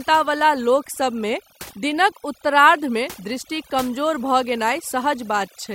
वला लोकसभमे दिनक उत्तरार्धमे दृष्टि कमजोर भऽ गेनाय सहज बात छै।